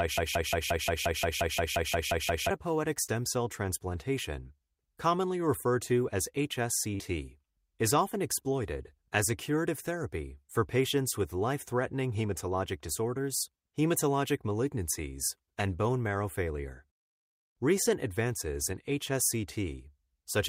Hematopoietic stem cell transplantation, commonly referred to as HSCT, is often exploited as a curative therapy for patients with life threatening hematologic disorders, hematologic malignancies, and bone marrow failure. Recent advances in HSCT, such